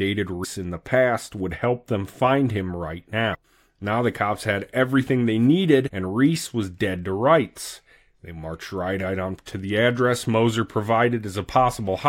dated Rees in the past would help them find him right now. Now the cops had everything they needed, and Rees was dead to rights. They marched right out to the address Moser provided as a possible